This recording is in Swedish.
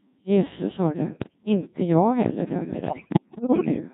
Jesus sade Inte jag heller dömer dig. Gå nu